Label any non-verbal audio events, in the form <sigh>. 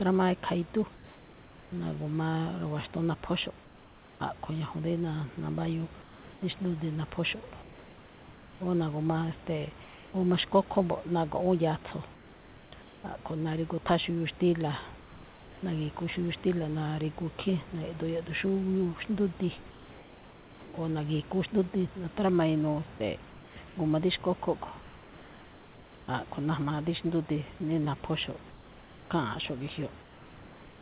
ikhaa idú, na̱gu̱maa <noise> rwaxtu naphóxo̱ꞌ. A̱ꞌkho̱ ñajuun dí náa nambáyúu <noise> dí xndúdiin naphóxo̱ꞌ, o na̱gu̱ma, ste̱e̱ g <hesitation> a xkókhó mbo̱ꞌ, nago̱ꞌ awúun yatso̱, a̱ꞌkho̱ na̱rigu tháan xuyuu xtíla̱, na̱rigu xuyuu xtíla̱, na̱ri̱gu khín, <noise> na̱gi̱ꞌdoo yaꞌduun xúviúu xndúdiin, o na̱gi̱gu xndúdiin <noise> natráma inuu, ste̱e̱ꞌ, g <hesitation> a dí xkókhó kho̱. <noise> a̱ꞌkho̱ najmaa dí xndúdiin, dí naphóxo̱ꞌ, kháanꞌxo̱ꞌ ge̱jyoꞌ. <noise>